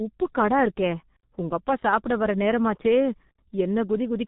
உப்புக்காடா இருக்கே... உங்கப்பா சாப்பிட வர்ற நேரமாச்சே, என்ன குதி